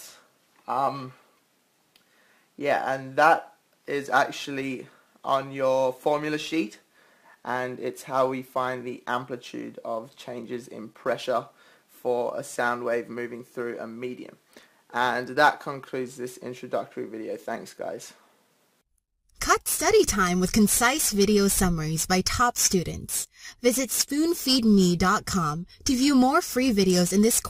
Um, yeah, and that is actually on your formula sheet, and it's how we find the amplitude of changes in pressure for a sound wave moving through a medium. And that concludes this introductory video. Thanks, guys. Cut study time with concise video summaries by top students. Visit spoonfeedme.com to view more free videos in this